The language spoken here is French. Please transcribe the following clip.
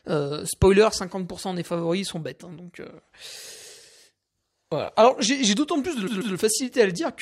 Euh, spoiler, 50% des favoris sont bêtes. Hein, donc, euh, voilà. Alors, j'ai d'autant plus de facilité à le dire